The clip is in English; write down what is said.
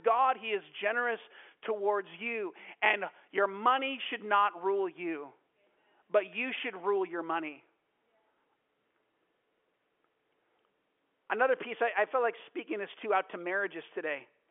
God, He is generous towards you. And your money should not rule you, but you should rule your money. Another piece, I, I feel like speaking this too out to marriages today.